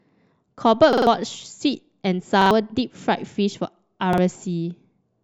Corbett bought sweet and sour Deep Fried Fish for Aracely